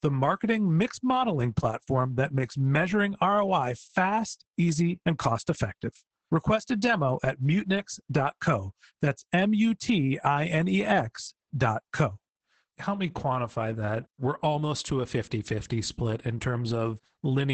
the marketing mix modeling platform that makes measuring ROI fast, easy, and cost effective. Request a demo at mutinex.co. That's M U T I N E X.co. Help me quantify that. We're almost to a 50 50 split in terms of linear